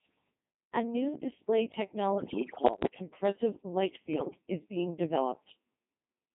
A new display technology called "compressive light field" is being developed.